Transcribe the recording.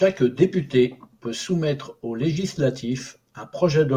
chaque député peut soumettre au législatif un projet de